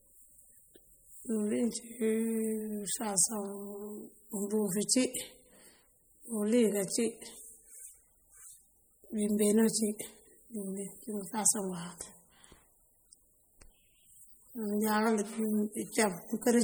Díwëlin cí ngëëfasoŋ mëëmbufu cí, oliyëk ací, wí mbeeno cí. Díwëlin, cí ngëëfasoŋ ngëëwanţ mí mëënjáanga dú incám mëënker